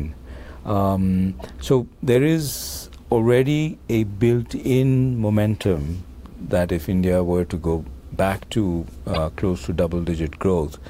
Um, so there is already a built-in momentum that if India were to go back to uh, close to double-digit growth,